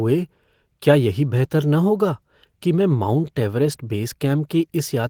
हुए, क्या यही बेहतर न होगा कि मैं माउंट एवरेस्ट बेस कैम्प की इस